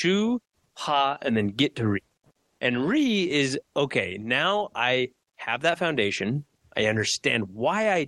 shu, ha, and then get to re. And RE is okay, now I have that foundation. I understand why I